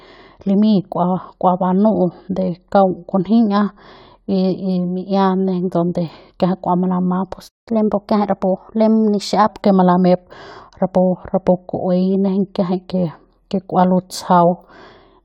limiñ kua kua banu'u de kaung kunji a y y mi'ia nejeiñ donde kiajai kua manamat pus lembu kiajai rapu lem nixap ke malamep rapu rapu ku'uei nejeiñ kiajai ke kua lutsjau